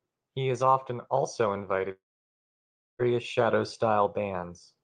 He is often also invited various Shadows-style bands.